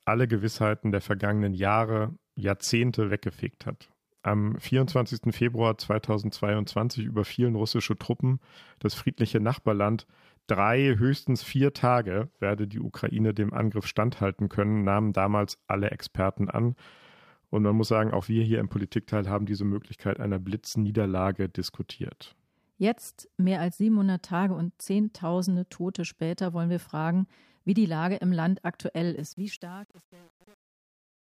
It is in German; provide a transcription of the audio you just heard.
alle Gewissheiten der vergangenen Jahre, Jahrzehnte weggefegt hat. Am 24. Februar 2022 überfielen russische Truppen das friedliche Nachbarland. Drei, höchstens vier Tage werde die Ukraine dem Angriff standhalten können, nahmen damals alle Experten an. Und man muss sagen, auch wir hier im Politikteil haben diese Möglichkeit einer Blitzniederlage diskutiert. Jetzt, mehr als 700 Tage und Zehntausende Tote später, wollen wir fragen, wie die Lage im Land aktuell ist. Wie stark ist der Widerstandswille der